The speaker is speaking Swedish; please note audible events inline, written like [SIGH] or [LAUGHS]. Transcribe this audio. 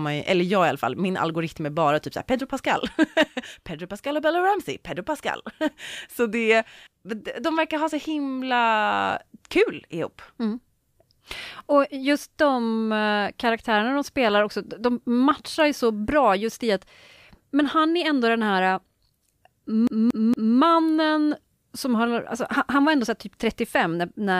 man ju, eller jag i alla fall, min algoritm är bara typ så här Pedro Pascal, [LAUGHS] Pedro Pascal och Bella Ramsey, Pedro Pascal. [LAUGHS] så det, de verkar ha så himla kul ihop. Mm. Och just de eh, karaktärerna de spelar också, de matchar ju så bra just i att, men han är ändå den här eh, mannen som har, alltså, han, han, var ändå så typ 35 när, när